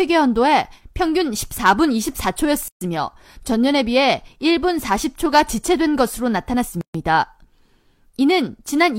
회계연도에 평균 14분 24초였으며 전년에 비해 1분 40초가 지체된 것으로 나타났습니다. 이는 지난